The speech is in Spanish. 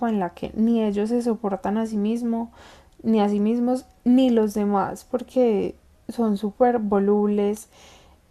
en la que ni ellos se soportan a sí mismos, ni a sí mismos, ni los demás, porque son súper volubles,